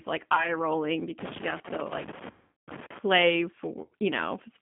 like eye rolling because she has to like play for, you know,